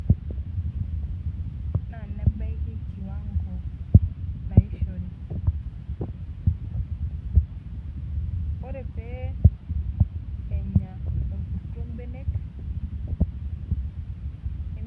naa nebaiki kiwango naiyishore ore pee Enya orkurto mbenek